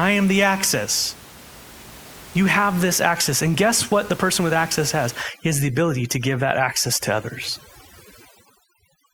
I am the access. You have this access. And guess what the person with access has? He has the ability to give that access to others.